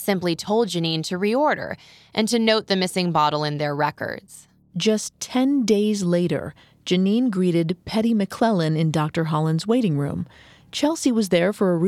simply told Genene to reorder and to note the missing bottle in their records. Just 10 days later, Genene greeted Petty McClellan in Dr. Holland's waiting room. Chelsea was there for a